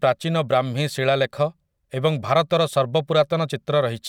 ପ୍ରାଚୀନ ବ୍ରାହ୍ମୀ ଶିଳାଲେଖ ଏବଂ ଭାରତର ସର୍ବପୁରାତନ ଚିତ୍ର ରହିଛି